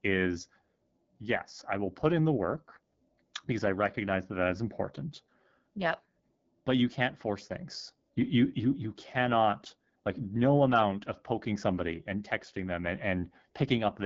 is yes, I will put in the work because I recognize that that is important. Yep. But you can't force things. You you you you cannot like no amount of poking somebody and texting them and, and picking up